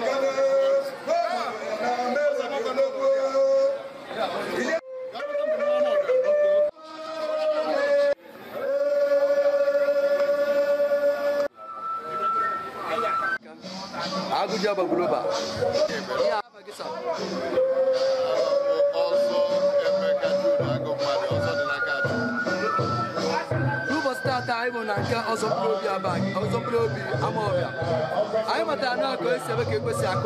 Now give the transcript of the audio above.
a na ka o si ebe ka ekwesị akụrụ